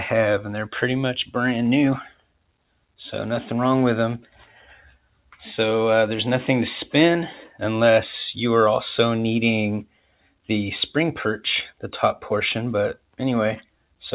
have and they're pretty much brand new. So nothing wrong with them. So uh, there's nothing to spin unless you are also needing the spring perch, the top portion, but anyway. So,